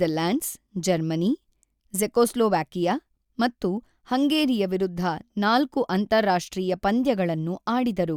Netherlands, Germany, Czechoslovakia ಮತ್ತು ಹಂಗೇರಿಯ ವಿರುದ್ಧ ನಾಲ್ಕು ಅಂತಾರಾಷ್ಟ್ರೀಯ ಪಂದ್ಯಗಳನ್ನು ಆಡಿದರು.